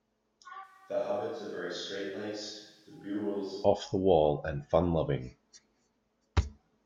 The Hubbards are very straitlaced, the Buells off-the-wall and fun-loving.